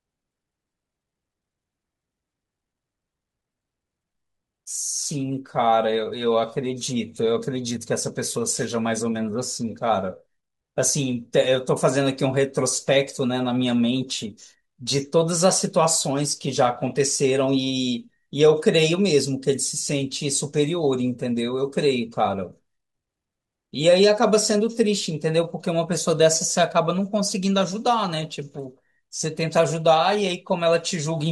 sim, cara, eu, eu acredito. Eu acredito que essa pessoa seja mais ou menos assim, cara. Assim, te- eu estou fazendo aqui um retrospecto, né, na minha mente de todas as situações que já aconteceram e, e eu creio mesmo que ele se sente superior, entendeu? Eu creio, cara. E aí acaba sendo triste, entendeu? Porque uma pessoa dessa você acaba não conseguindo ajudar, né? Tipo, você tenta ajudar e aí como ela te julga